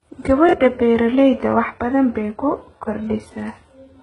Gabadha beeralayda wax badan bay ku kordhisaa.